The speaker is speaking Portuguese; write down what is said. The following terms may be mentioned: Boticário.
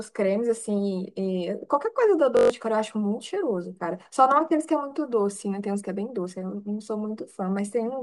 os cremes, assim, e- qualquer coisa do, do Boticário eu acho muito cheiroso, cara. Só não aqueles que é muito doce, né? Tem uns que é bem doce, eu não sou muito fã, mas tem um,